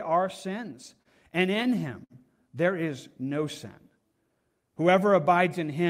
our sins, and in him there is no sin. Whoever abides in